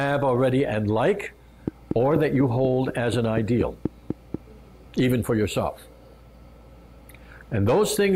have already and like, or that you hold as an ideal, even for yourself. And those things